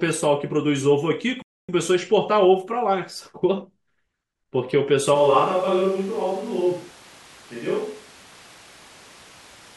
pessoal que produz ovo aqui começou a exportar ovo pra lá, sacou? Porque o pessoal lá tava pagando muito alto no ovo, entendeu?